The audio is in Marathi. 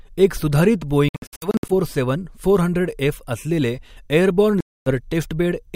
एक सुधारित Boeing seven four seven four hundred F असलेले एअरबॉर्न टेस्टबेड